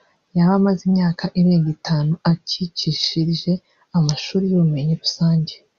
yaba amaze imyaka irenga itanu acikishirije amashuri y’ubumenyi rusange